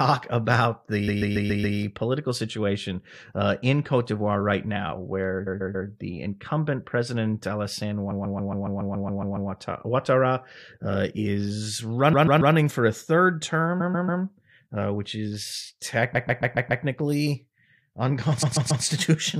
talk about the political situation uh, in Cote d'Ivoire right now, where the incumbent president Alassane Ouattara uh, is running for a third term, uh, which is technically unconstitutional.